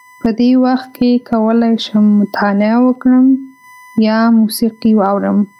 په دې وخت کې کولی شم مطالعه وکړم یا موسیقي واورم.